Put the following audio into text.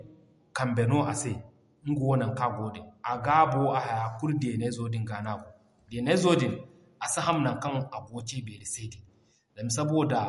kamba no a se nga wo naŋ kaŋ a goo din. A gaabo, a haya kulu deeney zo din ga n'a go. Deeney zo din a si ham naŋ kaŋ a goo Ce Beeri se din zama saboda